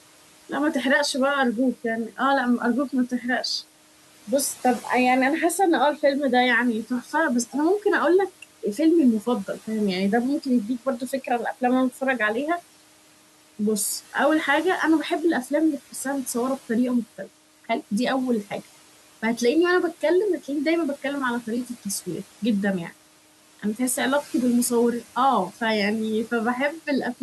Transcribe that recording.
لا ما تحرقش بقى ارجوك يعني اه لا ما- ارجوك ما تحرقش بص طب آه، يعني انا حاسة ان اه الفيلم ده يعني تحفة بس انا ممكن اقول لك فيلمي المفضل فاهم يعني ده ممكن يديك برضو فكرة عن الافلام اللي أنا بتفرج عليها بص اول حاجه انا بحب الافلام اللي تحسها متصوره بطريقه مختلفه حلو دي اول حاجه فهتلاقيني وانا بتكلم هتلاقيني دايما بتكلم على طريقه التصوير جدا يعني انا تحس علاقتي بالمصور اه فيعني فبحب الافلام